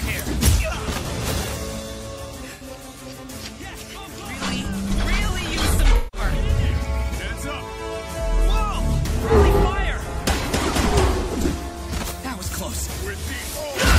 with the old